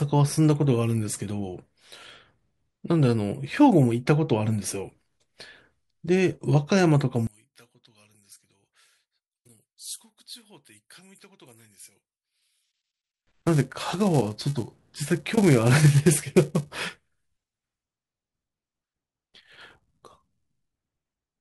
阪は住んだことがあるんですけど、なんであの、兵庫も行ったことはあるんですよ。で、和歌山とかも行ったことがあるんですけど、あの、四国地方って一回も行ったことがないんですよ。なんで、香川はちょっと、実際興味はあるんですけど、